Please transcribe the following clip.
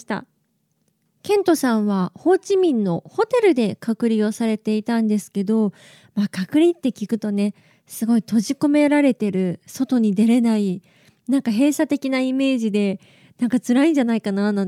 した。ケントさんはホーチミンのホテルで隔離をされていたんですけど、まあ、隔離って聞くとねすごい閉じ込められてる外に出れないなんか閉鎖的なイメージでなんか辛いんじゃないかなな